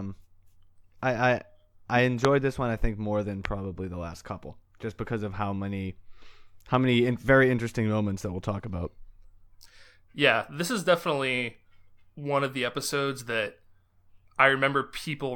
I I I enjoyed this one I think more than probably the last couple just because of how many how many in, very interesting moments that we'll talk about. Yeah, this is definitely one of the episodes that I remember people